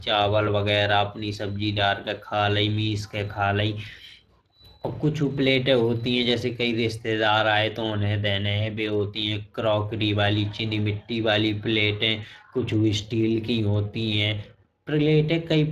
चावल बगेरा अपनी सब्जी धर खें। खा लें मिस खें खा लें कछु प्लेट होत है। जैसे रिश्तेदार आएं तो उन्हें देने है। क्रॉकरी बाली चिनी मिट्टी बाली प्लेट कछु स्टील की होती है। प्लेट कई